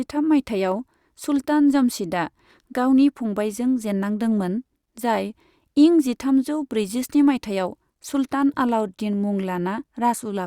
ब्रैजिथाम मायथाइयाव, सुल्तान जमशीदआ गावनि फंबाइजों जेननांदोंमोन, जाय इं जिथामजौ ब्रैजिस्नि मायथाइयाव सुल्तान अलाउद्दीन मुं लाना